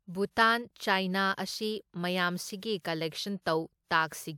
ꯚꯨꯇꯥꯟ, ꯆꯥꯢꯅꯥ ꯑꯁꯤ ꯃꯌꯥꯝꯁꯤꯒꯤ ꯀꯂꯦꯛꯁꯟ ꯇꯧ ꯇꯥꯛꯁꯁꯤꯒꯤ꯫